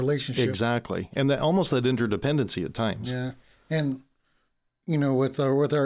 relationship exactly, and that almost that interdependency at times. Yeah, and you know, with our, with our